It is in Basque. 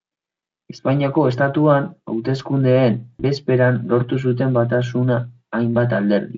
Espainiako Estatuan hauteskundeen bezperan lortu zuten batasuna hainbat alderdik.